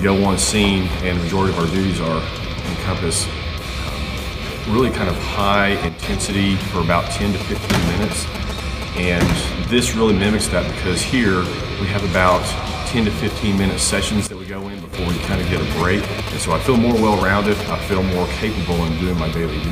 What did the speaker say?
go on scene and the majority of our duties are encompass really kind of high intensity for about 10 to 15 minutes. And this really mimics that because here we have about 10 to 15 minute sessions that we go in before we kind of get a break. And so I feel more well-rounded, I feel more capable in doing my daily